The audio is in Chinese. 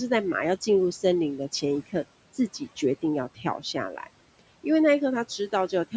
是在马要进入森林的前一刻，自己决定要跳下来。因为那一刻他知道，只有跳